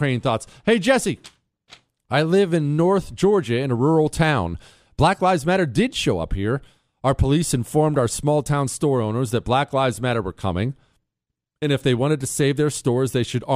thoughts. Hey, Jesse, I live in North Georgia in a rural town. Black Lives Matter did show up here. Our police informed our small town store owners that Black Lives Matter were coming, and if they wanted to save their stores, they should